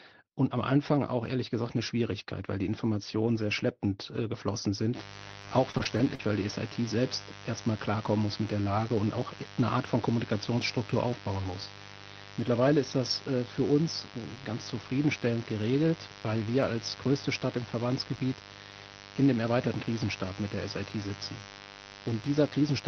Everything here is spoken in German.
Und am Anfang auch ehrlich gesagt eine Schwierigkeit, weil die Informationen sehr schleppend äh, geflossen sind. Auch verständlich, weil die SIT selbst erstmal klarkommen muss mit der Lage und auch eine Art von Kommunikationsstruktur aufbauen muss. Mittlerweile ist das äh, für uns äh, ganz zufriedenstellend geregelt, weil wir als größte Stadt im Verbandsgebiet in dem erweiterten Krisenstab mit der SIT sitzen. Und dieser Krisenstab